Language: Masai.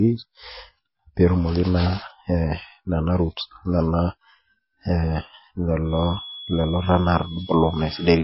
degrees petumoki naa lolo taai peaku kesidai